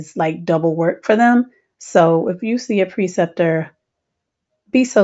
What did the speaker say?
like double work for them. So if you see a preceptor, be so